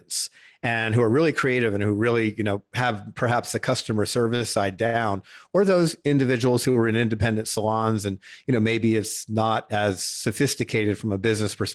and who are really creative and who really you know have perhaps the customer service side down, or those individuals who are in independent salons and you know maybe it's not as sophisticated from a business